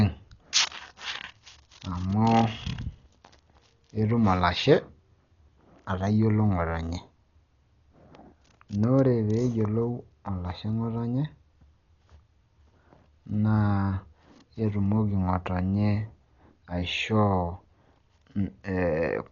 amu etum olashe atayiolo ng'otonye, naa ore pee eyiolou olashe ngotonye naa ketumoki ngotonye aishoo